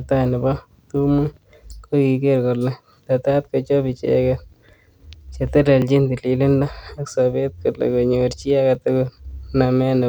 tai nebo tungwek ko kiker kole tetat kochop icheket chetelejin tililindo ak sobet kole konyor chi age tugul namet